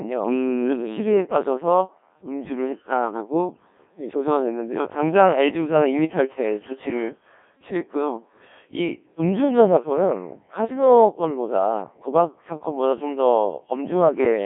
음. 그래서 시리에 빠져서 음주를 했다라고 예, 조사가 됐는데요. 당장 LG 구단은 이의 탈퇴 조치를 취했고요. 이 음주운전 사건은 카지노 건보다 도박 사건보다 좀 더 엄중하게 그렇죠.